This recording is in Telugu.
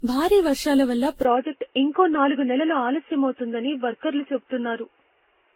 భారీ వర్షాల వల్ల ప్రాజెక్ట్ ఇంకో నాలుగు నెలలు ఆలస్యమౌతుందని వర్కర్లు చెప్తున్నారు.